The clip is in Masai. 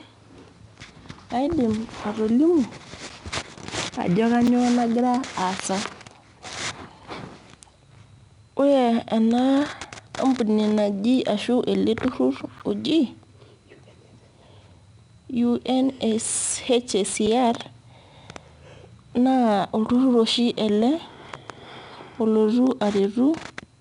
kaidim atolimu ajo kanyioo nagira aasa. Ore ena ampuni naji ashu ele turrurr oji UNSHSCR, naa olturrur oshi ele olotu aretu